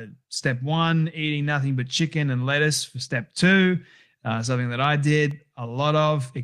step one, eating nothing but chicken and lettuce for step two, uh, something that I did a lot of,